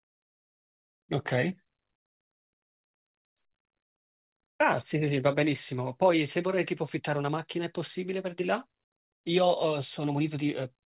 Ok. Ah, sì, sì, sì, va benissimo. Poi, se vorrei tipo affittare una macchina, è possibile per di là? Io, eh, sono munito di, eh,